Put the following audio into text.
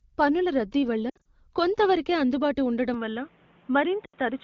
పనుల రద్దీ వల్ల, కొంతవరకే అందుబాటు ఉండటం వల్ల, మరింత తరచుగా